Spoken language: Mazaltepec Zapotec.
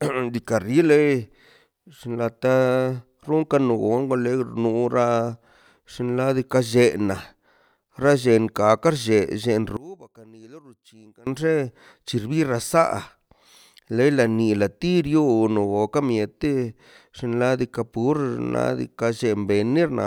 diikaꞌ rile xinlata onka la gonkole lornola xinladika shllena ler llienkaka le llien llen rubaka karnielo rachin kan xe chixbira sa len lanila turio ruuno la kamieti xinladika pur xnaꞌ diikaꞌ llenbeno